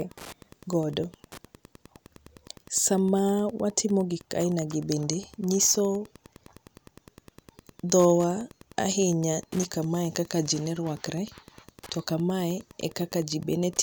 godo. Sama watim gik kaina gi bende, nyiso dhowa ahinya ni kamae e kaka ji ne rwakre, to kamae e kaka ji be